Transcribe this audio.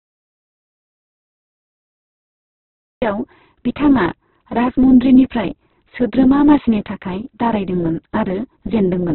बिथाङा राजमुन्द्रीनिफ्राय सोद्रोमा मासिनि थाखाय दारायदोंमोन आरो जेनदोंमोन।